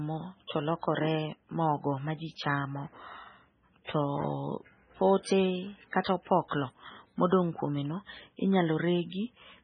moo to lokore mogo ma ji chamo. To, pote kata opoklo modong' kuomeno inyalo regi